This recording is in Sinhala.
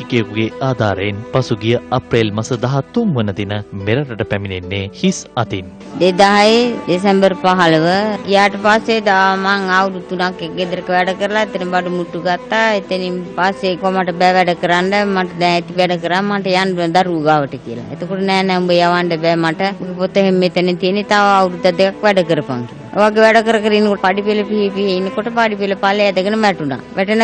ලාංකිකයෙකුගේ ආධාරයෙන් පසුගිය අප්‍රේල් මස 13 වන දින මෙරටට පැමිණෙන්නේ හිස් අතින්. 2000 දෙසැම්බර් 15 ඊට පස්සේ මං අවුරුදු 3ක් ගෙදරක වැඩ වැඩ කරලා එතන බඩු මුට්ටු ගත්තා. එතනින් පස්සේ කොමට බෑ වැඩ කරන්න මට දැන් ඇති වැඩ කරා මට යන්න දරුවෝ ගාවට කියලා. එතකොට නෑ නෑ උඹ යවන්න බෑ මට පොත එහෙම මෙතන තියෙන තව අවුරුදු දෙකක් වැඩ කරපන් කියලා. වගේ වැඩ කර කර ඉන්නකොට පඩිපෙළ පිහි පිහි ඉන්නකොට පඩිපෙළ පල්ලේ ඇදගෙන වැටුණා. වැටෙන